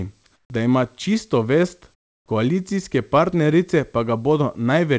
da ima čisto vest, koalicijske partnerice pa ga bodo